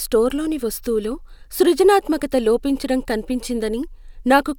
స్టోర్లోని వస్తువులో సృజనాత్మకత లోపించడం కనిపించిందని నాకు